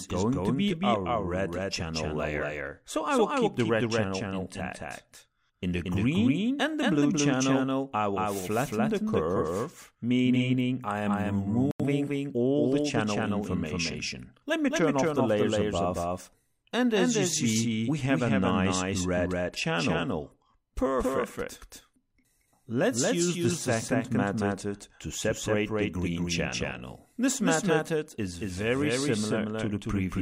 is going to be our red channel layer, so I will keep the red channel intact. In the green and the blue channel, I will flatten the curve, meaning I am removing all the channel information. Let me turn off the layers above. And as you see, we have a nice red channel. Perfect. Let's use the second method to separate the green channel. This method is very similar to the previous